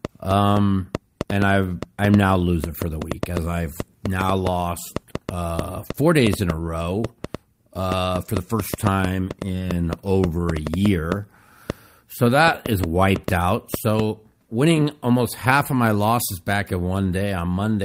um, and I've I'm now loser for the week as I've now lost uh, four days in a row uh, for the first time in over a year. So that is wiped out. So winning almost half of my losses back in one day on Monday